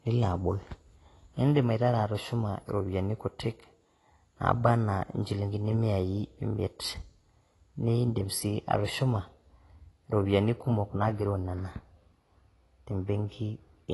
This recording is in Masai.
nilo abol, niindim aitaru atushuma iropiyani kutik naba anaa inchilingini miai imiet niindim sii atushuma ropiyani kumok nagiroo nena te mbenki